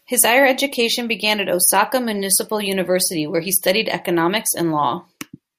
His higher education began at Osaka Municipal University, where he studied Economics and Law.